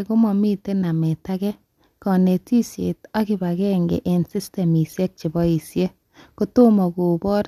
komamite namet akee, konetishet ak kibagenge eng systemishek cheboishe ,kotomo koboru